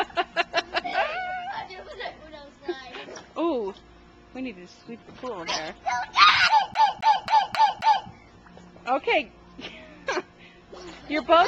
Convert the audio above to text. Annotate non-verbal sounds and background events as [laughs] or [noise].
oh, we need to sweep the pool there. Okay. [laughs] Your are both